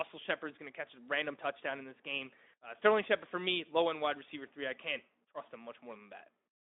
Russell Shepard's going to catch a random touchdown in this game. Uh, Sterling Shepard, for me, low end wide receiver three. I can't trust him much more than that.